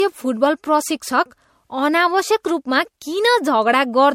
football प्रशिक्षक अनावश्यक रूपमा किन झगडा गर्दा